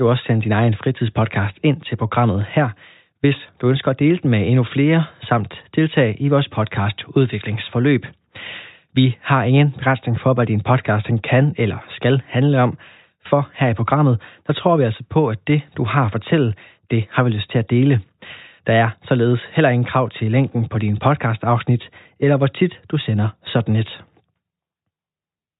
du også sende din egen fritidspodcast ind til programmet her, hvis du ønsker at dele den med endnu flere, samt deltage i vores podcast udviklingsforløb. Vi har ingen begrænsning for, hvad din podcast kan eller skal handle om, for her i programmet, der tror vi altså på, at det, du har at fortælle, det har vi lyst til at dele. Der er således heller ingen krav til længden på din podcast-afsnit, eller hvor tit du sender sådan et.